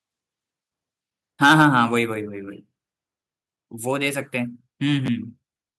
हाँ हाँ हाँ वही वही वही वही वो दे सकते हैं हम्म हम्म